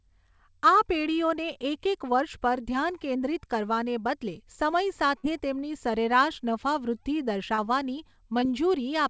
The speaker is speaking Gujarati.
આ પેઢીઓને એક એક વર્ષ પર ધ્યાન કેન્દ્રિત કરવાને બદલે સમય સાથે તેમની સરેરાશ નફા વૃદ્ધિ દર્શાવવાની મંજૂરી